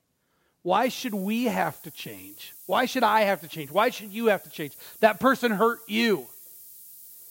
why should we have to change? Why should I have to change? Why should you have to change? That person hurt you.